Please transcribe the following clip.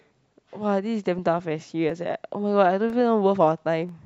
!wah! this is damn tough eh serious eh oh-my-god I don't even know worth our time